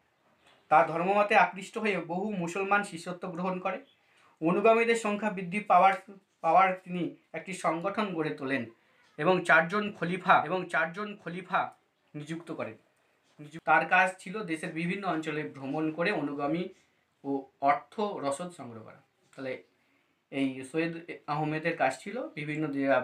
তার ধর্মমতে আকৃষ্ট হয়ে বহু মুসলমান শিষ্যত্ব গ্রহণ করে অনুগামীদের সংখ্যা বৃদ্ধি পাওয়ার পাওয়ার তিনি একটি সংগঠন গড়ে তোলেন এবং চারজন খলিফা নিযুক্ত করেন তার কাজ ছিল দেশের বিভিন্ন অঞ্চলে ভ্রমণ করে অনুগামী ও অর্থ রসদ সংগ্রহ করা তাহলে এই সৈয়দ আহমেদের কাজ ছিল বিভিন্ন